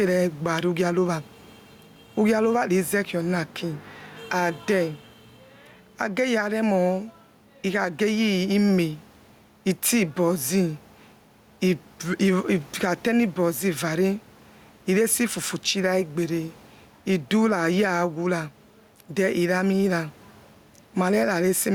ikheregbare ugiarowo ugiarowana ikheregbare ugiarowo ugiarowo rizekhionaki ade ageyare mo ikhageyi ime itibozi iyesifufu chiragbere iduraiya wura then iramira marerarese